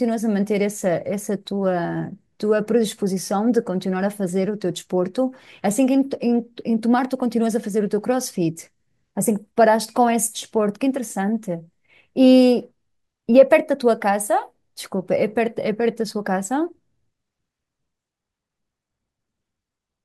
continuas a manter essa, essa tua, tua predisposição de continuar a fazer o teu desporto, assim que em, em, em tomar tu continuas a fazer o teu CrossFit, assim que paraste com esse desporto, que interessante. E, e é perto da tua casa? Desculpa, é perto, é perto da sua casa?